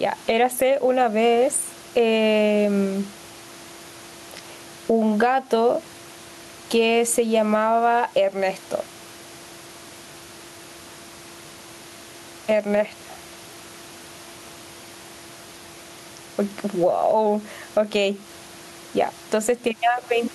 ya, Érase una vez em, un gato que se llamaba Ernesto. Ernesto. Ok, Wow. Ok, ya. Entonces tenía